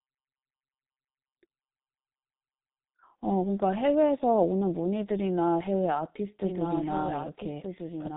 어, 그러니까 해외에서 오는 문의들이나 해외 아티스트들이나 이렇게